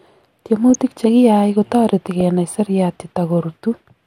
tiemutik chegia kotareti kenai seriat yatagorutu